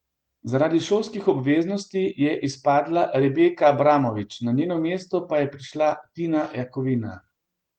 Zaradi šolskih obveznosti je izpadla Rebeka Abramovič, na njeno mesto pa je prišla Tina Jakovina.